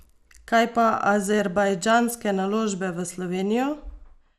Kaj pa azerbajdžanske naložbe v Slovenijo?